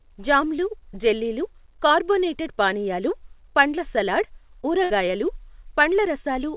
జామ్లు. జెల్లీలు, కార్బోనేటేడ్ పానీయాలు, పండ్ల సలాడ్, ఉరగాయలు, పండ్ల రసాలు